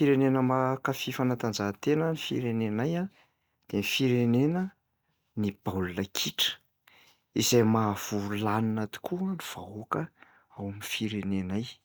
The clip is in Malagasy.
firenena mankafy fanatanjahatena ny firenenay a, de ny firenena- ny baolina kitra izay maha vory laninina tokoa ny vahoaka ao am'firenenay.